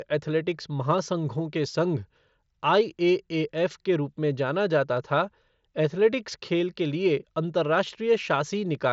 athletics महासंघों के संघ, आईएएएफ़ के रूप में जाना जाता था, एथलेटिक्स के खेल के लिए अंतर्राष्ट्रीय शासी निकाय